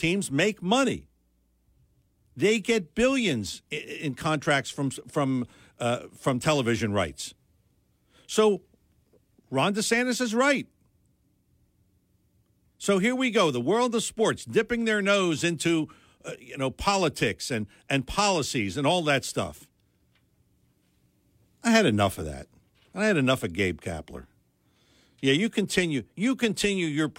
teams make money. They get billions in contracts from, from uh, from television rights. So Ron DeSantis is right. So here we go, the world of sports dipping their nose into uh, you know politics and and policies and all that stuff. I had enough of that. I had enough of Gabe Kapler. Yeah, you continue you continue your